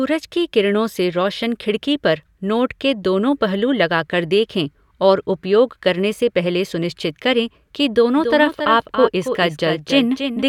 सूरज की किरणों से रोशन खिड़की पर नोट के दोनों पहलू लगाकर देखें और उपयोग करने से पहले सुनिश्चित करें कि दोनों तरफ आपको इसका जल चिन्ह